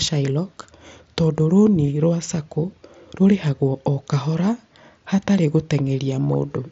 macairoko tondũ rũni rwa SACCO rũrĩhagwo o kahora hatarĩ gũtengeria mũndũ